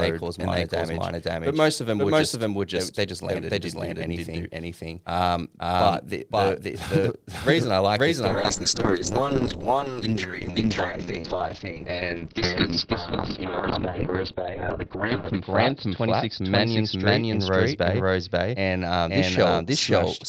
Road and they caused minor damage but most of them were just they, they just landed and didn't do anything um, but the, the the reason I like this story is that there was one injury in the entire thing and this was um, in Rose Bay uh, the Grantham Flats 26 Manion Street in Rose Bay and uh, this shell smashed